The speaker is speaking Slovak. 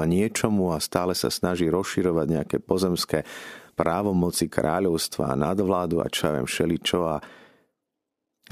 a niečomu a stále sa snaží rozširovať nejaké pozemské právomoci kráľovstva a nadvládu a čo ja viem, všeličo a